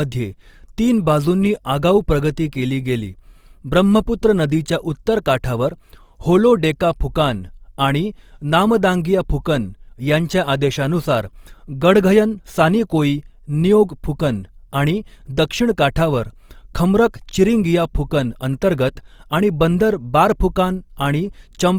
मध्ये तीन बाजूंनी आगाऊ प्रगती केली गेली, ब्रह्मपुत्र नदीच्या उत्तर काठावर होलो डेका फुकान आणि नामदांगिया फुकन यांच्या आदेशानुसार गढ़गयन सानिकोई निओग फुकन आणि दक्षिण काठावर खमरक चिरिंगिया फुकन अंतर्गत आणि बंदर बारफुकान आणि चंपा